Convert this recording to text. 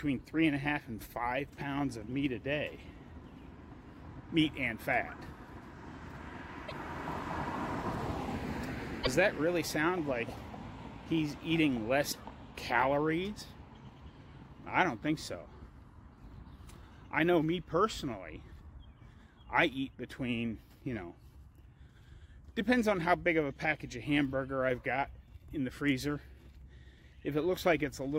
between three and a half and five pounds of meat a day, meat and fat. Does that really sound like he's eating less calories? I don't think so. I know me personally, I eat between, you know, depends on how big of a package of hamburger I've got in the freezer. If it looks like it's a little